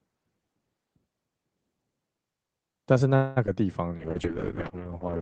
但是那个地方你会觉得两个人的话会